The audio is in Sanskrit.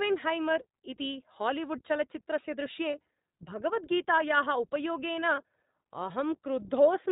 ओपेन्हैमर् इति हालीवुड्चलच्चित्रस्य दृश्ये भगवद्गीतायाः उपयोगेन अहं क्रुद्धोस्मि।